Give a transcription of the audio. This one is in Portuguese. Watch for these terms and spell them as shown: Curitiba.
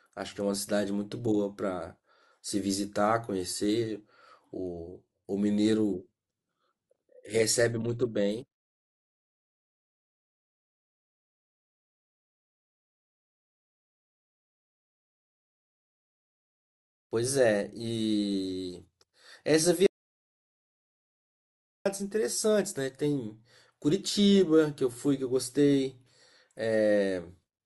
Acho que é uma cidade muito boa pra se visitar, conhecer. O, o mineiro recebe muito bem. Pois é, e Essa viagem cidades interessantes, né? Tem Curitiba, que eu fui, que eu gostei. É,